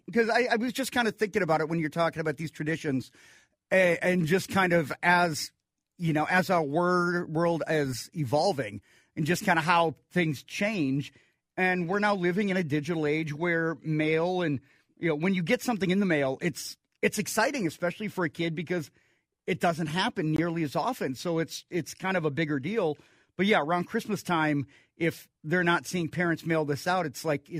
Because I, I, was just kind of thinking about it when you're talking about these traditions, and, and just kind of as you know, as our word world is evolving, and just kind of how things change and we're now living in a digital age where mail and you know when you get something in the mail, it's it's exciting, especially for a kid because it doesn't happen nearly as often. So it's it's kind of a bigger deal. But yeah, around Christmas time, if they're not seeing parents mail this out, it's like, is